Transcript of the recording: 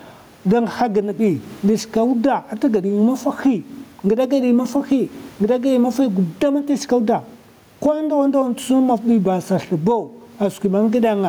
da ngha gid nbi, da shikaw da ata gad ng mafahi, ngidè gad yi mafahi, ngidè yi mafahi gudam ata shikaw da ko dawa ndaw ta sun mu maf bi ba, da shika nsa slèbaw a skwi ma nga gèdè nga